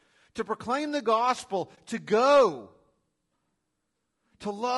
to proclaim the gospel, to go, to love